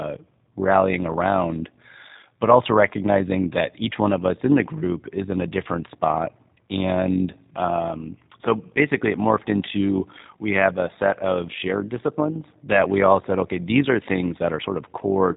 rallying around but also recognizing that each one of us in the group is in a different spot and um, so basically, it morphed into we have a set of shared disciplines that we all said, okay, these are things that are sort of core